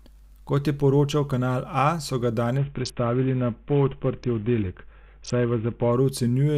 Kot je poročal Kanal A, so ga danes prestavili na polodprti oddelek, saj v zaporu ocenjujejo,